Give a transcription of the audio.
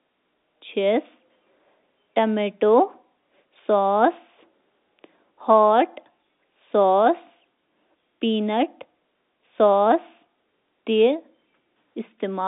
sauce تہٕ باقی sauce یتھ کٔنۍ سویا سوس، پیسٹو تہٕ سالسا شٲمِل